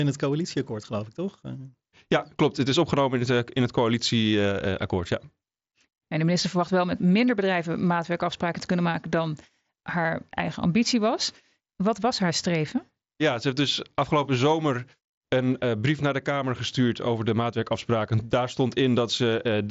in het coalitieakkoord geloof ik toch? Ja, klopt. Het is opgenomen in het, eh, in het coalitieakkoord, eh, eh, ja. En de minister verwacht wel met minder bedrijven maatwerkafspraken te kunnen maken dan haar eigen ambitie was. Wat was haar streven? Ja, ze heeft dus afgelopen zomer een brief naar de Kamer gestuurd over de maatwerkafspraken. Daar stond in dat ze